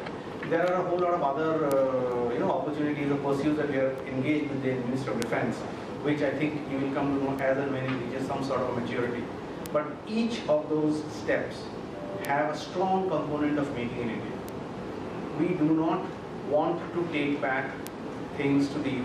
well there are a whole lot of other uh, you know opportunities or pursuits that we are engaged with the Ministry of Defence, which I think you will come to know as and when it reaches some sort of maturity. But each of those steps have a strong component of making in India. We do not want to take back things to the